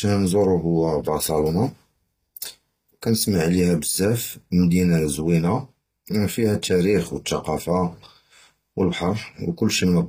נִזּוּרוֹ הִיָּא בַּרְסֶּלּוֹנָה, כַּנִּסְמַע עַלֵּיהָּ בְּזַבַּא, מָדִינָה זְווִינָה, פִיהָ תַּארִיך וְתַּקַּאפָה, וְאֶל-בַּחְר, וְכֻּלְּשִי מֻנַזָּּם